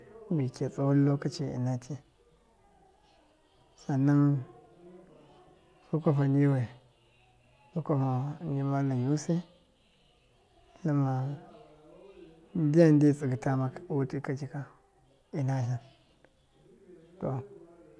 miki ya tsawan lokaci ɨna ti san nan su kwapa ni we, su kwapa ni malam yusi, tlɨnma ndyan nde tsigɨ tama ka jika ewu te ɨnatlin, to